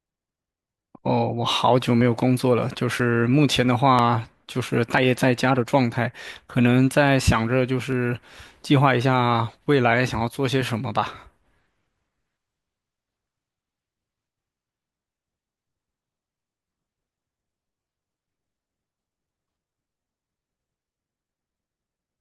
哦，我好久没有工作了，就是目前的话，就是待业在家的状态，可能在想着就是计划一下未来想要做些什么吧。